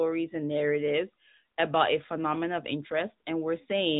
stories and narratives about a phenomenon of interest, and we're saying